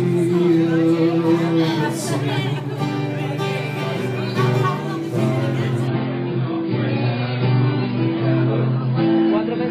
Something